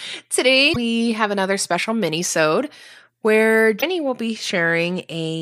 Today we have another special mini-sode where Jenny will be sharing a